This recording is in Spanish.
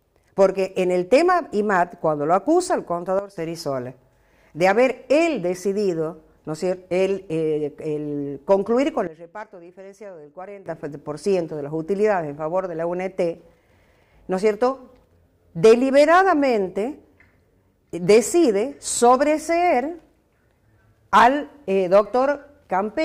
Porque en el tema IMAT, cuando lo acusa el contador Cerizola, de haber él decidido ¿no eh, El, concluir con el reparto diferenciado del 40% de las utilidades en favor de la UNT, ¿no es cierto? Deliberadamente eh, decide sobreseer al eh, doctor Campero,